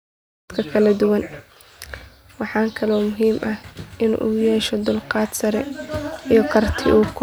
dad kala duwan. Waxaa kaloo muhiim ah in uu yeesho dulqaad sare iyo karti uu ku